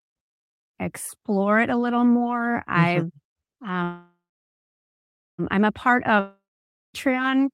explore it a little more. Mm-hmm. I've um, I'm a part of Patreon